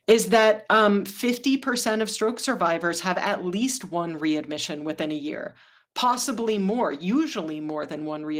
is that um, 50% of stroke survivors have at least one readmission within a year, possibly more, usually more than one